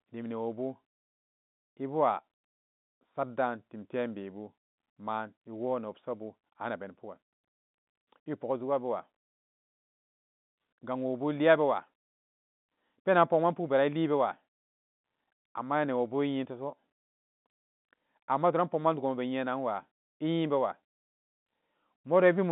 dim neewoobuu e bewa saddan tim tembebu maan ewo newobsabu an ebeni pugan epok ejuga bewa gang woo buu eliya bewa, penan pokman pukberan eli bewa amma ne wobu innyinteso amma donari pokman gonbu be nyinananwa innyibewa modon